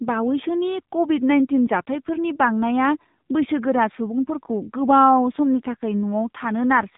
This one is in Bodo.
बावैसोनि क'विड नाइनटिन जाथायफोरनि बांनाया बैसोगोरा सुबुंफोरखौ गोबाव समनि थाखाय न'आव थानो